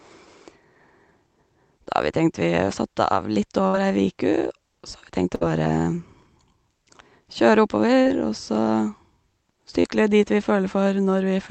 da har vi tenkt Vi satte av litt over ei viku, og så har vi tenkt å bare kjøre oppover, og så sykle dit vi føler for når vi